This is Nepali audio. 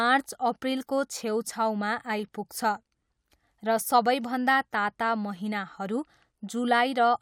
मार्च अप्रिलको छेउछाउमा आइपुग्छ र सबैभन्दा ताता महिनाहरू जुलाई र